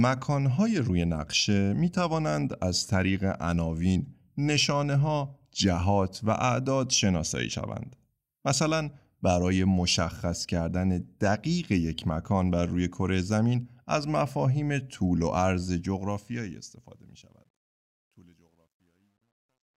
مکانهای روی نقشه می توانند از طریق عناوین، نشانه ها، جهات و اعداد شناسایی شوند. مثلا برای مشخص کردن دقیق یک مکان بر روی کره زمین از مفاهیم طول و عرض جغرافیایی استفاده می شود. طول جغرافیایی مختصات